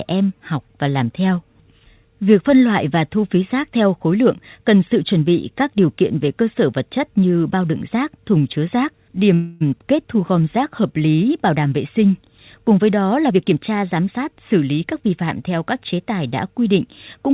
em học và làm theo. Việc phân loại và thu phí rác theo khối lượng cần sự chuẩn bị các điều kiện về cơ sở vật chất như bao đựng rác, thùng chứa rác, điểm tập kết thu gom rác hợp lý, bảo đảm vệ sinh. Cùng với đó là việc kiểm tra, giám sát, xử lý các vi phạm theo các chế tài đã quy định cũng